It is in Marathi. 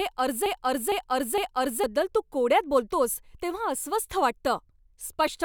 कॉलेजबद्दल तू कोड्यात बोलतोस तेव्हा अस्वस्थ वाटतं. स्पष्टपणे